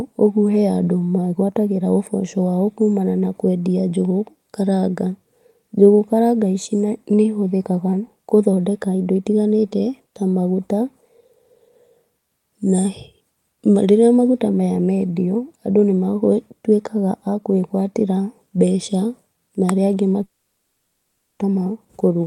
ũguo hena andũ meguatagĩra ũboco wao kumana na kwendia njũgũ karanga. Njũgũ karanga icio nĩ ihũthũkaga gũthondeka indo itiganĩte ta maguta. Rĩrĩa maguta maya mendio andũ nĩ matuĩkaga akwĩgwatĩra mbeca narĩa angĩ makũruga.